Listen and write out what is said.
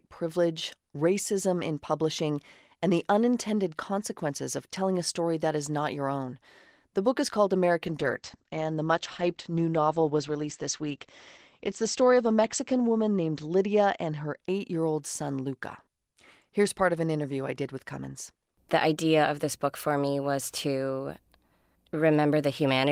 privilege, racism in publishing, and the unintended consequences of telling a story that is not your own. The book is called American Dirt, and the much hyped new novel was released this week. It's the story of a Mexican woman named Lydia and her eight year old son, Luca. Here's part of an interview I did with Cummins the idea of this book for me was to remember the humanity